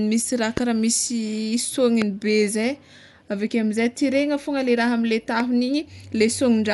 misy raha kara misy sogninibe zay aveke amizay tirena fôgna le raha amle tahony igny le sognindraha